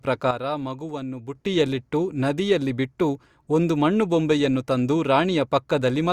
ಪ್ರಕಾರ ಮಗುವನ್ನು ಬುಟ್ಟಿಯಲ್ಲಿಟ್ಟು ನದಿಯಲ್ಲಿ ಬಿಟ್ಟು ಒಂದು ಮಣ್ಣು ಬೊಂಬೆಯನ್ನು ತಂದು ರಾಣಿಯ ಪಕ್ಕದಲ್ಲಿ